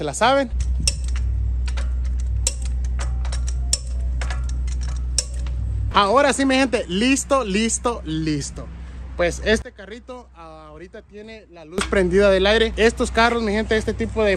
la saben. Ahora sí, mi gente, listo, listo, listo pues este carrito ah, ahorita tiene la luz prendida del aire estos carros mi gente este tipo de